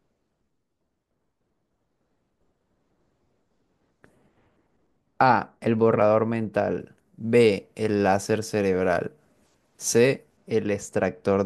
A, el borrador mental. B, el láser cerebral. C, el extractor